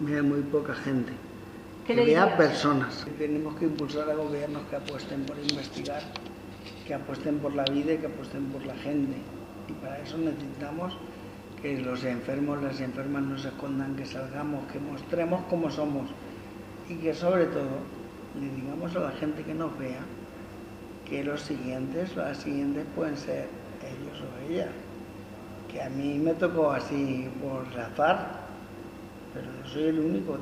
vea muy poca gente. Que vea personas. Tenemos que impulsar a gobiernos que apuesten por investigar, que apuesten por la vida y que apuesten por la gente. Y para eso necesitamos que los enfermos, las enfermas nos escondan, que salgamos, que mostremos cómo somos y que sobre todo le digamos a la gente que nos vea que los siguientes, las siguientes pueden ser ellos o ellas, que a mí me tocó así por razar, pero yo soy el único,